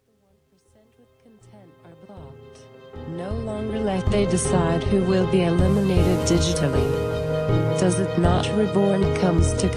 the 1% with content are blocked. No longer let they decide who will be eliminated digitally. Does it not reborn comes to